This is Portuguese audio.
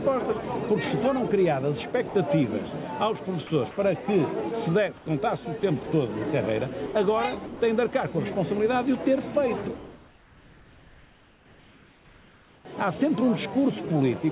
resposta. Porque se foram criadas expectativas aos professores para que se desse, contasse o tempo todo de carreira, agora tem de arcar com a responsabilidade de o ter feito. Há sempre um discurso político